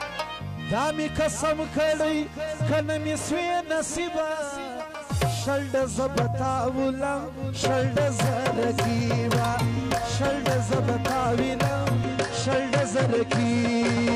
دا می قسم کړی کنه می سوی نصیبا شلډ زبتا ولا شلډ زرکیوا شلډ زبتا ویلا شلډ زرکی